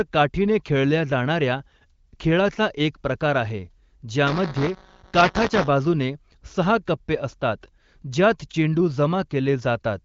काठीने खेळल्या जाणार्या खेळाचा एक प्रकार आहे, ज्यामध्ये काठाच्या बाजूने सहा कप्पे असतात, ज्यात चेंडू जमा केले जातात.